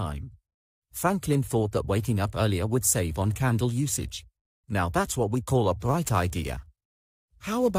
time? Franklin thought that waking up earlier would save on candle usage. Now that's what we call a bright idea. How